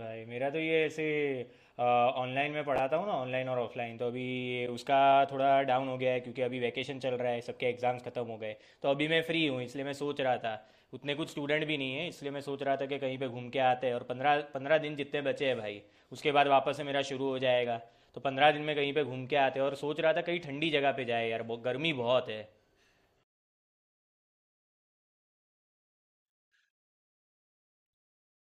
भाई मेरा तो ये ऐसे ऑनलाइन में पढ़ाता हूँ ना ऑनलाइन और ऑफलाइन तो अभी ये उसका थोड़ा डाउन हो गया है क्योंकि अभी वैकेशन चल रहा है सबके एग्ज़ाम्स ख़त्म हो गए तो अभी मैं फ्री हूँ इसलिए मैं सोच रहा था उतने कुछ स्टूडेंट भी नहीं है इसलिए मैं सोच रहा था कि कहीं पे घूम के आते हैं और पंद्रह पंद्रह दिन जितने बचे हैं भाई उसके बाद वापस से मेरा शुरू हो जाएगा तो पंद्रह दिन में कहीं पे घूम के आते हैं और सोच रहा था कहीं ठंडी जगह पे जाए यार बहुत- गर्मी बहुत है